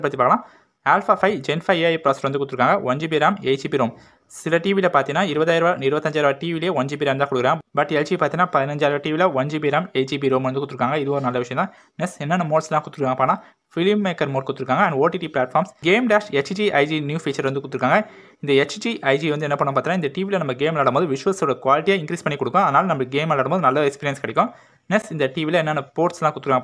பற்றி பார்க்கலாம் alpha five gen five AI processor வந்து கொடுத்துருக்காங்க one GB RAM eight GB ROM சில டிவியில் பார்த்தீங்கன்னா இருபதாயிரரூவா இருபத்தஞ்சாயிரரூவா டிவிலே ஒன் ஜிபி ரேம் தான் கொடுக்குறேன் பட் எல்ஜி பார்த்தீங்கன்னா பதினஞ்சாயிரம் டிவியில் one GB RAM eight GB ROM வந்து கொடுத்துருக்காங்க இது ஒரு நல்ல விஷயம் தான் நெக்ஸ்ட் என்னென்ன மோட்ஸ்லாம் கொடுத்துருக்காங்க பார்த்தா ஃபிலிம் மேக்கர் மோட் கொடுத்துருக்காங்க and OTT platforms game dash HGIG new feature வந்து கொடுத்துருக்காங்க இந்த ஹெச்ஜி ஐஜி வந்து என்ன பண்ண பார்த்தீங்கன்னா இந்த டிவியில் நம்ம கேம் விளாடும் போது விஷுவல்ஸோட குவாலிட்டியாக இன்க்ரீஸ் பண்ணி கொடுக்கும் அதனால் நம்ம கேம் விளாடும் போது நல்ல எக்ஸ்பீரியன்ஸ் கிடைக்கும் நெக்ஸ்ட் இந்த டிவியில் என்னென்ன போர்ட்ஸ்லாம் கொடுத்துருக்காங்க